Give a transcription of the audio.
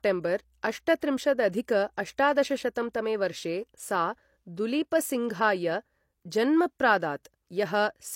September अष्टत्रिंशदधिक अष्टादशशतं तमे वर्षे, सा दुलीपसिङ्घाय जन्म प्रादात्, यः